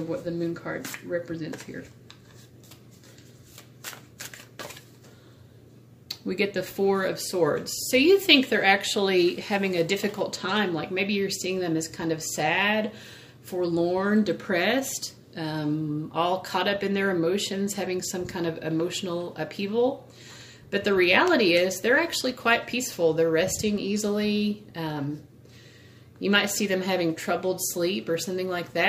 of what the moon card represents here. we get the Four of Swords. So you think they're actually having a difficult time. Like maybe you're seeing them as kind of sad forlorn, depressed, um, all caught up in their emotions, having some kind of emotional upheaval. But the reality is they're actually quite peaceful. They're resting easily. Um, you might see them having troubled sleep or something like that,